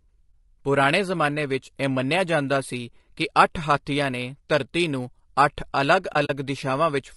ਪੁਰਾਣੇ ਜ਼ਮਾਨੇ ਵਿੱਚ ਇਹ ਮੰਨਿਆ ਜਾਂਦਾ ਸੀ ਕਿ ਅੱਠ ਹਾਥੀਆਂ ਨੇ ਧਰਤੀ ਨੂੰ ਅੱਠ ਅਲੱਗ ਅਲੱਗ ਦਿਸ਼ਾਵਾਂ ਵਿੱਚ